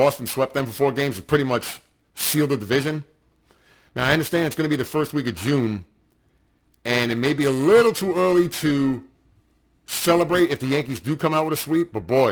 Boston swept them for four games, was pretty much sealed the division. Now, I understand it's going to be the first week of June, and it may be a little too early to celebrate if the Yankees do come out with a sweep, but boy,